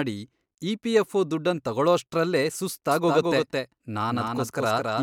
ಮಾಡಿ ಇ.ಪಿ.ಎಫ್.ಒ. ದುಡ್ಡನ್ ತಗೊಳೋಷ್ಟ್ರಲ್ಲೇ ಸುಸ್ತಾಗೋಗತ್ತೆ, ನಾನದ್ಕೋಸ್ಕರ